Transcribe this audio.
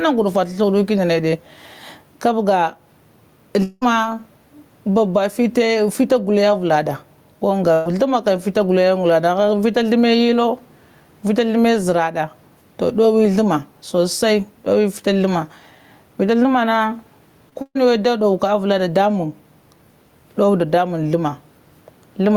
nughura gudufana ta ghludukə da da nəɗa kubkga ghluma baba vata fita gulaya əɓ vala ɗa ko ango wa ghluma vita gulaya avula ɗa oh vita ghluma yayəlo, vita ghluma zəra ɗa, tu ɗuwa ghlumma sai ɗuwe vita ghlumma, vita ghlumma na ko hana da ɗuwuka, əvula dadamuŋ, ɗuwo dadamuŋ ghlumma ghlumma